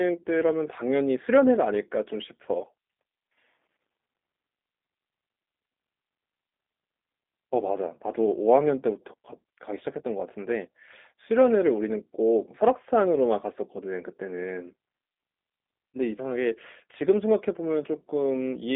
때라면 당연히 수련회가 아닐까 좀 싶어. 어, 맞아. 나도 5학년 때부터 가, 가기 시작했던 것 같은데, 수련회를 우리는 꼭 설악산으로만 갔었거든, 그때는. 근데 이상하게 지금 생각해보면 조금 이해가